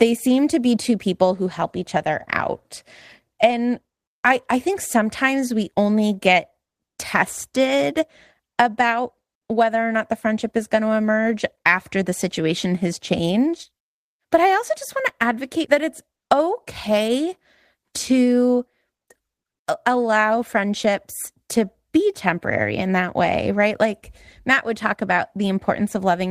They seem to be two people who help each other out. And I, I think sometimes we only get tested about whether or not the friendship is going to emerge after the situation has changed. But I also just want to advocate that it's okay to allow friendships to be temporary in that way, right? Like Matt would talk about the importance of loving